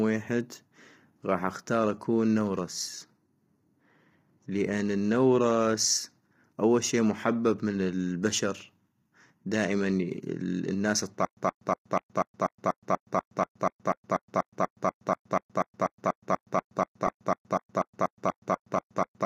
ويحد غاح اختار اكون نورس - لان النورس أول شي محبب من البشر ، دائما الناس اطعمو